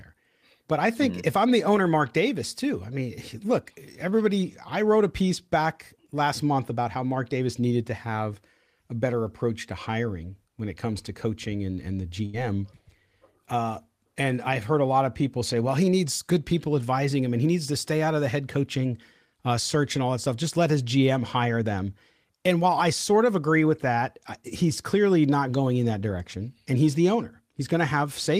there. But I think mm-hmm. if I'm the owner, Mark Davis, too, I mean, look, everybody, I wrote a piece back last month about how Mark Davis needed to have a better approach to hiring when it comes to coaching and, and the GM. Uh, and I've heard a lot of people say, well, he needs good people advising him and he needs to stay out of the head coaching uh, search and all that stuff. Just let his GM hire them. And while I sort of agree with that, he's clearly not going in that direction and he's the owner he's going to have say